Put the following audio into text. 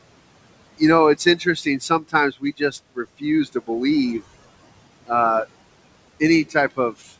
you know, it's interesting. Sometimes we just refuse to believe uh, any type of